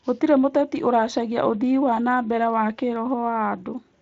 Gũtirĩ mũteti ũcaragia ũthii wa na mbere wa kĩĩroho wa andũ